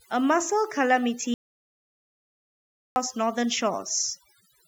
a mussel calamity Singapore's northern shores